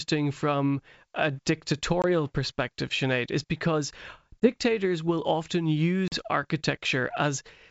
interesting from a dictatorial perspective, Sinead, is because dictators will often use architecture as